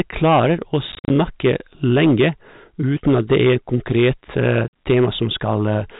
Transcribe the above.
klarer å snakke lenge uten at det er en konkret tema som skal